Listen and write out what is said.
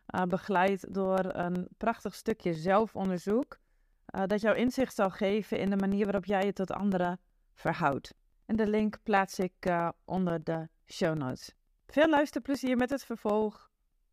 uh, begeleid door een prachtig stukje zelfonderzoek. Eh, dat jouw inzicht zal geven in de manier waarop jij je tot anderen verhoudt. En de link plaats ik uh, onder de show notes. Veel luisterplezier met het vervolg.